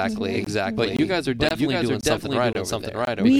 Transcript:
it exactly, mm-hmm. but you guys are definitely doing something right over there